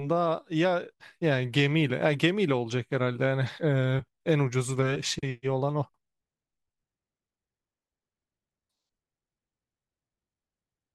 olduğunda ya yani gemiyle ya gemiyle olacak herhalde yani e, en ucuzu ve şeyi olan o.